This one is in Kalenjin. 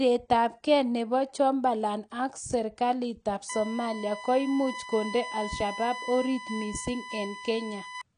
piretab kee nebo Jubaland ak serkalitab Somalia koimuch konde Alshabaab orit mising en Kenya